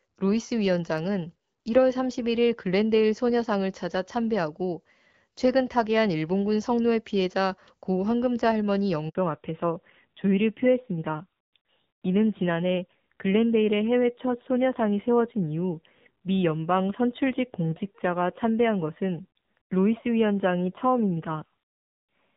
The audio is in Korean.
로이스 위원장은 1월 31일 글렌데일 소녀상을 찾아 참배하고 최근 타계한 일본군 성노예 피해자 고 황금자 할머니 영정 앞에서 조의를 표했습니다. 이는 지난해 글렌데일의 해외 첫 소녀상이 세워진 이후 미 연방 선출직 공직자가 참배한 것은 로이스 위원장이 처음입니다.